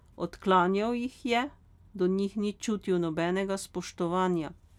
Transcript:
Odklanjal jih je, do njih ni čutil nobenega spoštovanja.